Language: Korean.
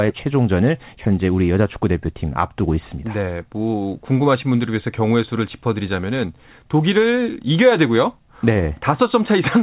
최종전을 현재 우리 여자 축구 대표팀 앞두고 있습니다. 네. 뭐 궁금하신 분들을 위해서 경우의 수를 짚어 드리자면은 독일을 이겨야 되고요. 네. 다섯 점 차 이상